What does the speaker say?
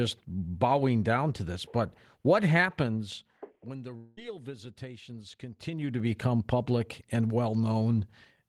just bowing down to this. But what happens when the real visitations continue to become public and well known